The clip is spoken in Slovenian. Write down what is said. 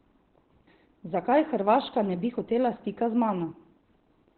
Zakaj Hrvaška ne bi hotela stika z mano?